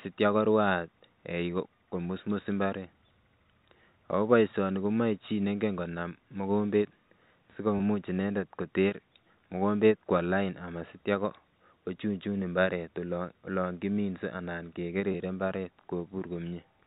masitya korwaat eik komusmus mbaret ako boisioni komoe chi nengen konam mogombet sikomuch inendet koter mogombet kwo lain amasitya kochunchun mbaret olon kiminse anan kekerere mbaret kobur komie.